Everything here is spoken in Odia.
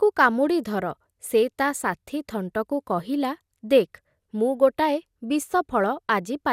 କାମୁଡ଼ିଧର, ସେ ତା ସାଥୀ ଥଣ୍ଟକୁ କହିଲା, ଦେଖ୍, ମୁଁ ଗୋଟାଏ ବିଷଫଳ ଆଜି